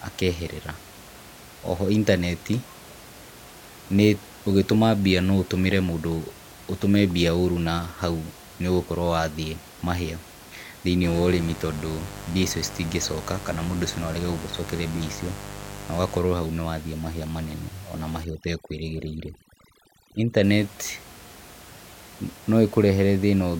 akeherera. Oho, Intaneti, nĩ ũgĩtũma mbia no ũtũmĩre mũndũ, ũtũme mbia ũru na hau nĩũgũkorwo wathie mahĩa thĩinĩ wa ũrĩmi tondũ mbia icio citingĩcoka kana mũndũ ũcio no arege gũgũcokeria mbia icio na ũgakorwo hau nĩwathie mahĩa manene o na mahĩa ũtakũĩrĩgĩrĩire. Internet ,no ĩkũrehere thĩna